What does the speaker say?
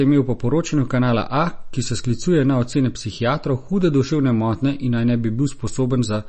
je imel po poročanju Kanala A, ki se sklicuje na ocene psihiatrov, hude duševne motnje in naj ne bi bil sposoben za